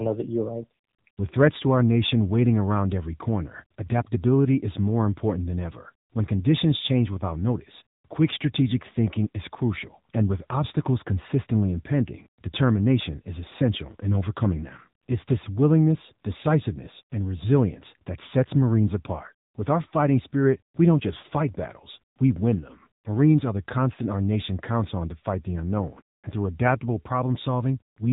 know that you like. With threats to our nation waiting around every corner, adaptability is more important than ever. When conditions change without notice, quick strategic thinking is crucial, and with obstacles consistently impending, determination is essential in overcoming them. It's this willingness, decisiveness, and resilience that sets Marines apart. With our fighting spirit, we don't just fight battles, we win them. Marines are the constant our nation counts on to fight the unknown. And through adaptable problem solving, we